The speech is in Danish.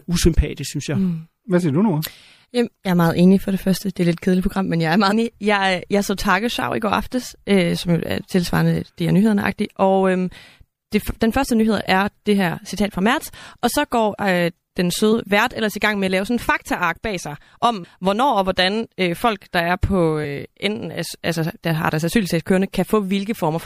usympatisk, synes jeg. Mm. Hvad siger du nu? Jamen, jeg er meget enig for det første. Det er et lidt kedeligt program, men jeg er meget enig. Jeg, jeg så Takkeshav i går aftes, øh, som jo er tilsvarende det er nyhederne -agtigt, og øh, det, den første nyhed er det her citat fra Mertz, og så går øh, den søde vært ellers i gang med at lave sådan en faktaark bag sig om, hvornår og hvordan øh, folk, der er på øh, enten, altså der har deres asylsagskørende, kan få hvilke former for